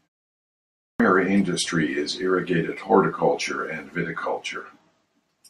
primary industry is irrigated horticulture and viticulture.